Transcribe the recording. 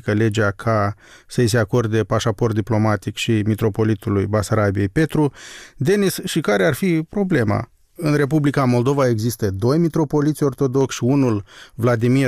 legea ca să-i se acorde pașaport diplomatic și mitropolitului Basarabiei Petru. Denis, și care ar fi problema? În Republica Moldova există doi mitropoliți ortodoxi, unul, Vladimir,